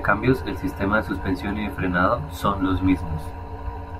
cambios, el sistema de suspensión y de frenado son los mismos.